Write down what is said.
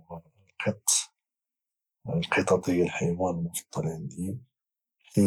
القط القطط هي الحيوان المفضل عندي حيت